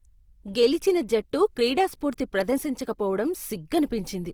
గెలిచిన జట్టు క్రీడాస్ఫూర్తి ప్రదర్శించక పోవటం సిగ్గనిపించింది.